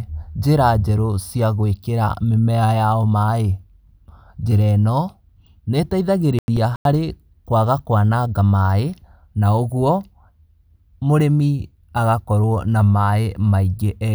njĩra njerũ cia gwĩkĩra mĩmera yao maĩ, njĩra ĩno nĩ ĩteithagĩria harĩ kwaga kwananga maĩ na ũguo mũrĩmi agakorwo na maĩ maingĩ